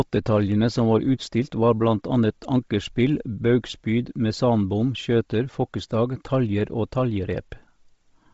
Båtdetaljene som var utstilt var blant annet ankerspill, baugspyd, mesanbom, skjøter, fokkestag, taljer og taljerep.